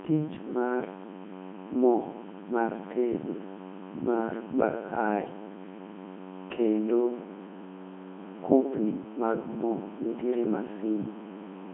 tich mar moo mar tedo mar bahari kendo kupni mag moo